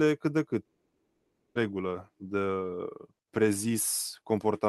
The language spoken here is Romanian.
cât de cât, regulă, de prezis comportamentul